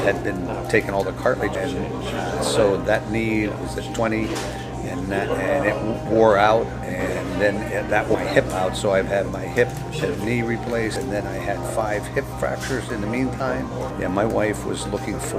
had been taken all the cartilage and uh, so that knee was at 20, and that, and it wore out, and then it, that wore my hip out. So I've had my hip and knee replaced, and then I had five hip fractures in the meantime. Yeah, my wife was looking for